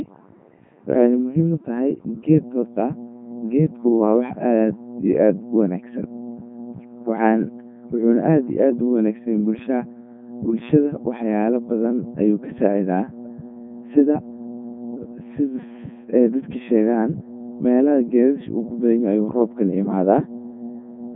Waxayna muhim u tahay ged horta waa wax aad iyo aad u muhim san ,wuxuna aad iyo aad ugu muhim sanyahay bulshada wax yalo badan ayu kasacida ,sidha dadka shegan melaha gedasha u ku badan yihin uu robku imada